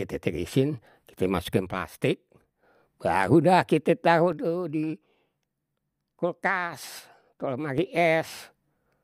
kite tirisin, kite masukin plastik. Baru dah kita taruh dulu di kulkas. Ke lemari es,